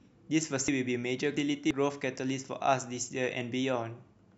this facility will be major growth catalyst for us this year and beyond